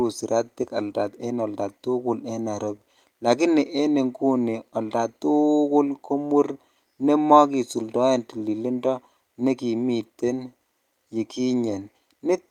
siratik en oldatukul en Nairobi, lakini en ing'uni oldatukul ko muur nemokisuldoen tililindo nekimiten yukinye, nitet